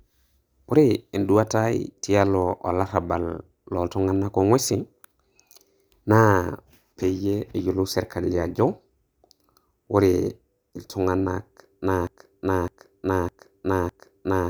Ore enduata ai tialo olarabal oltungana ongwesin na peyie eyiolou serkali ajo ore iltungana na